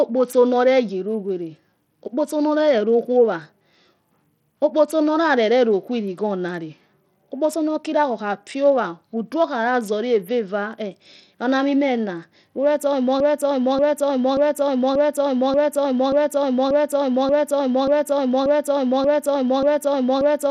okerokpotso noregere uwere okpotso norerero kuowa okpotso norarerero khuwiri ghorari okpotso nokira khokhafiowa udu okhara zori eve eva eh oniami mema ureso khemore